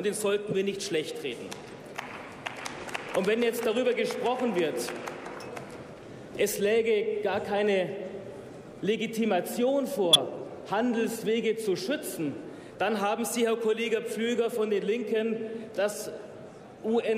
den sollten wir nicht schlecht reden. Und wenn jetzt darüber gesprochen wird, es läge gar keine Legitimation vor, Handelswege zu schützen, dann haben Sie, Herr Kollege Pflüger von den Linken, das